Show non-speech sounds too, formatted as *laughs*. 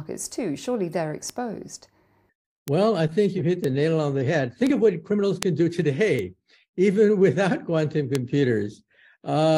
markets too? Surely they're exposed. Well, I think you hit the nail on the head. Think of what criminals can do today, even *laughs* without quantum computers. Um,